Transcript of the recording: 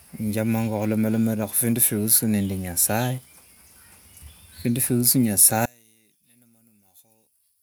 njamanga khulomalomerakho khubindu bikhusu nende nyasaye, bindu bikhusu nyasaye e- nomanomerakho